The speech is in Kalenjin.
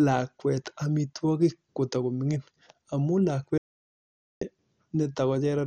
lakwet amitwokik ko takomining amuu